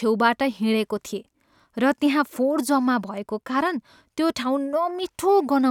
छेउबाट हिँडेको थिएँ र त्यहाँ फोहोर जम्मा भएको कारण त्यो ठाउँ नमिठो गनाउने